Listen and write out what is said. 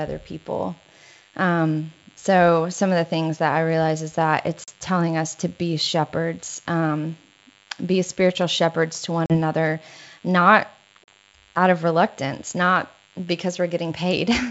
other people um, so some of the things that i realize is that it's telling us to be shepherds um, be spiritual shepherds to one another not out of reluctance not because we're getting paid,